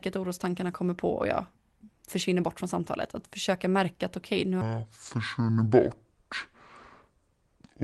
jag att orostankarna kommer på och jag försvinner bort från samtalet. Att försöka märka att okej, okay, nu har jag försvunnit bort. Och